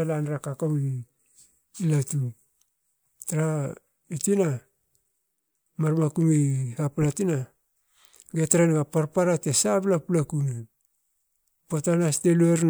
latu. Traha itina man makum i hapla tina ge trenga parpara te sabla paplaku na. pota nahas te lu eren